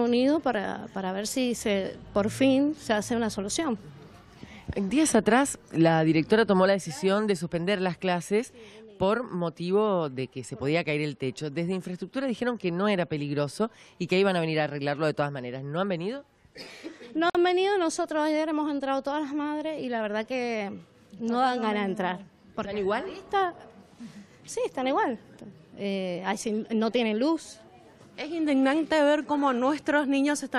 reunido para, ver si se, por fin se hace una solución. Días atrás, la directora tomó la decisión de suspender las clases por motivo de que se podía caer el techo. Desde infraestructura dijeron que no era peligroso y que iban a venir a arreglarlo de todas maneras. ¿No han venido? No han venido, nosotros ayer hemos entrado todas las madres y la verdad que no dan ganas de entrar. ¿Están igual? Está, Sí, están igual. Eh, no tienen luz. Es indignante ver cómo nuestros niños se están